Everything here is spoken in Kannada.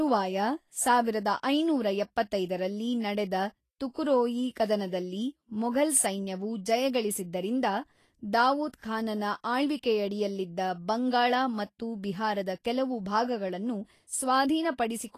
ತರುವಾಯ, ೧೫೭೫ರಲ್ಲಿ ನಡೆದ ತುಕರೋಯಿ ಕದನದಲ್ಲಿ ಮೊಘಲ್ ಸೈನ್ಯವು ಜಯಗಳಿಸಿದ್ದರಿಂದ ದಾವೂದ್ ಖಾನನ ಆಳ್ವಿಕೆಯಡಿಯಲ್ಲಿದ್ದ ಬಂಗಾಳ ಮತ್ತು ಬಿಹಾರದ ಕೆಲವು ಭಾಗಗಳನ್ನು ಸ್ವಾಧೀನಪಡಿಸಿಕೊಳ್ಳುವುದಾಯಿತು.